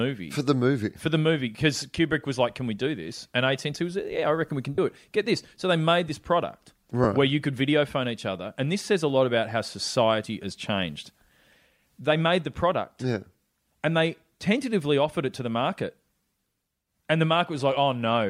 movie. For the movie. For the movie, because Kubrick was like, "Can we do this?" And AT and T was, "Yeah, I reckon we can do it." Get this. So they made this product right. where you could video phone each other, and this says a lot about how society has changed. They made the product, yeah, and they tentatively offered it to the market, and the market was like, "Oh no."